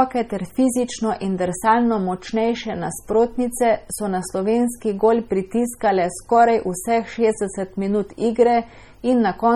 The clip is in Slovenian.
ter fizično in drsalno močnejše nasprotnice so na slovenski gol pritiskale skoraj vseh šestdeset minut igre in na